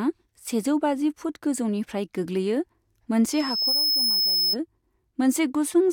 सेजौ बाजि फुट गोजौनिफ्राय गोग्लैयो, मोनसे हाख'राव जमा जायो, मोनसे गुसुं